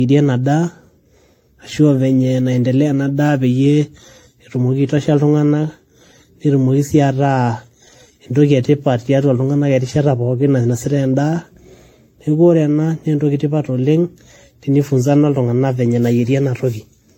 nayeri ena daa ashu a venye naiendelea ena daa peyie etumoki aitosha iltung'anak netumoki sii ataa entoki e tipat tiatua iltung'anak erishata pookin nainasitai endaa. Neeku ore ena naa entoki e tipat oleng' tenifunzana iltung'anak venye nayeri ena toki.